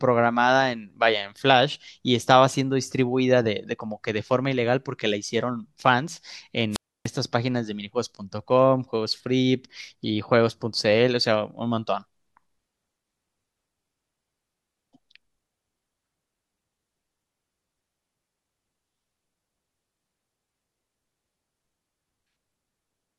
programada en, vaya, en Flash y estaba siendo distribuida de, de como que de forma ilegal porque la hicieron fans en, estas páginas de minijuegos.com, juegos free y juegos.cl, o sea, un montón.